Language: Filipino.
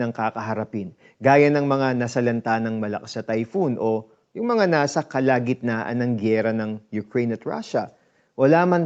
ang kakaharapin, gaya ng mga nasalanta ng malakas sa typhoon o yung mga nasa kalagitnaan ng gyera ng Ukraine at Russia. Wala man